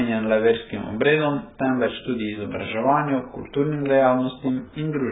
namenjen le verskim obredom, temveč tudi izobraževanju, kulturnim dejavnostim in